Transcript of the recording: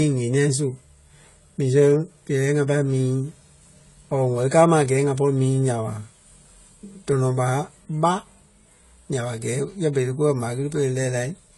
ɣeniɛ su. Mii sɛŋ gɛɛ ŋa pâi mii or ŋwɛ́li kàa ma a gɛɛ ŋa pɔri mii nya ɓa dɔnɔ ɓa: ɓá nya ɓa gɛɛ yɛ berei tí kú kɛ m̀á ɣili pere lɛ́ lai.